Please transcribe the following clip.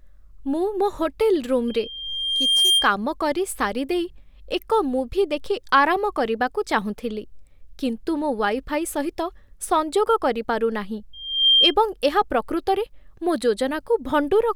ମୁଁ ମୋ ହୋଟେଲ୍ ରୁମ୍‌ରେ କିଛି କାମ କରି ସାରିଦେଇ ଏକ ମୁଭି ଦେଖି ଆରାମ କରିବାକୁ ଚାହୁଁଥିଲି, କିନ୍ତୁ ମୁଁ ୱାଇଫାଇ ସହିତ ସଂଯୋଗ କରିପାରୁ ନାହିଁ, ଏବଂ ଏହା ପ୍ରକୃତରେ ମୋ ଯୋଜନାକୁ ଭଣ୍ଡୁର